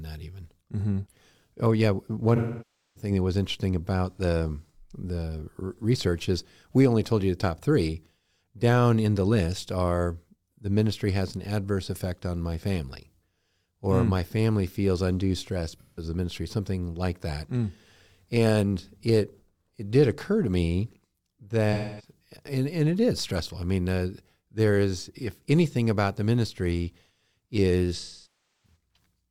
that even. Mm-hmm. Oh yeah, one that was interesting about the the r- research is we only told you the top three. Down in the list are the ministry has an adverse effect on my family, or mm. my family feels undue stress because of the ministry, something like that. Mm. And it it did occur to me that, and, and it is stressful. I mean, uh, there is, if anything about the ministry is